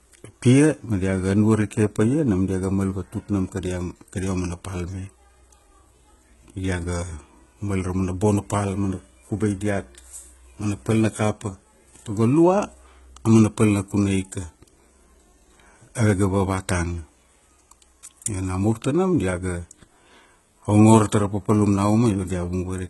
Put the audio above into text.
pi, ma diaga an varike pa ia, na, diaga mal vatut nam kadia, kadia mana pal me. Diaga, mal ra mana bona pal. Mana kubai diat. Mana pal na kapa, tago lua, aumana pal na kunai ka. Ave ga vava tana. Io namur tanam dia ga, ongor tara papaplum na uma, io go dia vung varike